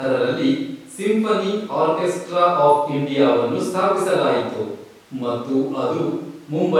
ಆರರಲ್ಲಿ, symphony orchestra of ಇಂಡಿಯಾವನ್ನು ಸ್ಥಾಪಿಸಲಾಯಿತು ಮತ್ತು ಅದು ಮುಂಬೈನ